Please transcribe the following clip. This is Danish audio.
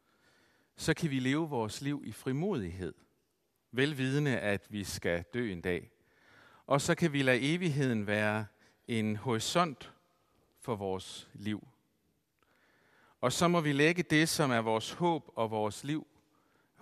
så kan vi leve vores liv i frimodighed, velvidende, at vi skal dø en dag. Og så kan vi lade evigheden være en horisont for vores liv. Og så må vi lægge det, som er vores håb og vores liv